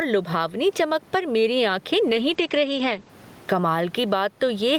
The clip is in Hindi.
लुभावनी चमक पर मेरी आँखें नहीं टिक रही हैं! कमाल की बात तो ये